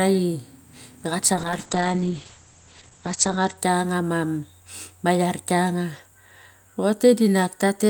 i qat sangar ktlani. Qat sangar kianga ma yar kianga, roqote dinak tat tet